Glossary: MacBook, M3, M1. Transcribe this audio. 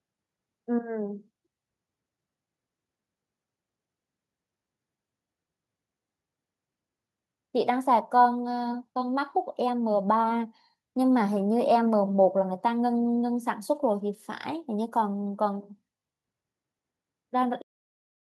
Ừ. Chị đang xài con ờ, con MacBook m ba nhưng mà hình như m một là người ta ngưng ngưng sản xuất rồi thì phải hình như còn còn đang